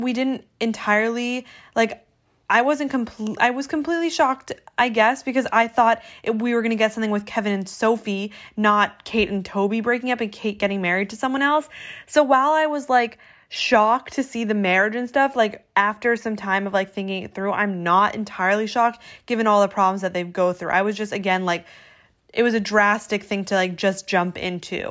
we didn't entirely like I wasn't complete. I was completely shocked, I guess, because I thought it, we were gonna get something with Kevin and Sophie, not Kate and Toby breaking up and Kate getting married to someone else. So while I was like shocked to see the marriage and stuff, like after some time of like thinking it through, I'm not entirely shocked given all the problems that they've go through. I was just again like, it was a drastic thing to like just jump into,